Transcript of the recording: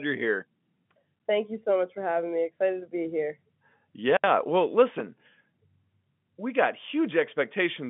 you're here. Thank you so much for having me. Excited to be here. Yeah. Well, listen, we got huge expectations